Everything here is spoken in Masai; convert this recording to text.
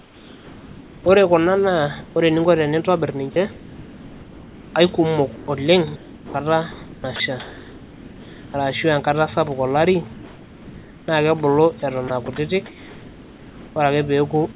ore kuna naa oreeninko tenintobirr ninche aikumok oleng enkata nasha arashu enkata sapuk olari naa kebulu eton aa kutitik ore ake peeku